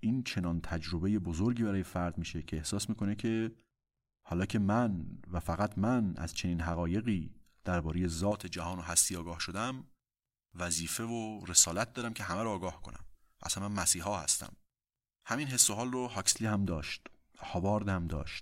این چنان تجربه بزرگی برای فرد میشه که احساس میکنه که حالا که من و فقط من از چنین حقایقی درباره ذات جهان و هستی آگاه شدم وظیفه و رسالت دارم که همه رو آگاه کنم اصلا من مسیحا هستم همین حس و حال رو هاکسلی هم داشت هاوارد هم داشت